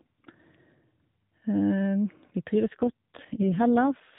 Vi trives godt i Hellas.